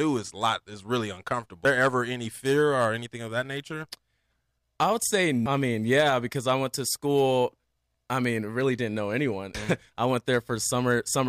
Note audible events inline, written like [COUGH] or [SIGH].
new is a lot is really uncomfortable there ever any fear or anything of that nature i would say i mean yeah because i went to school i mean really didn't know anyone mm-hmm. [LAUGHS] i went there for summer summer